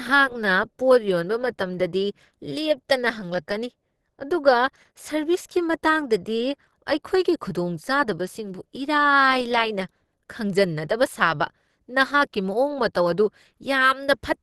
ꯅꯍꯥꯛꯅ ꯄꯣꯠ ꯌꯣꯟꯕ ꯃꯇꯝꯗꯗꯤ ꯂꯦꯞꯇꯅ ꯍꯪꯂꯛꯀꯅꯤ ꯑꯗꯨꯒ ꯁꯔꯚꯤꯁꯀꯤ ꯃꯇꯥꯡꯗꯗꯤ ꯑꯩꯈꯣꯏꯒꯤ ꯈꯨꯗꯣꯡꯆꯥꯗꯕꯁꯤꯡꯕꯨ ꯏꯔꯥꯏ ꯂꯥꯏꯅ ꯈꯪꯖꯟꯅꯗꯕ ꯁꯥꯕ ꯅꯍꯥꯛꯀꯤ ꯃꯑꯣꯡ ꯃꯇꯧ ꯑꯗꯨ ꯌꯥꯝꯅ ꯐꯠꯇꯦ꯫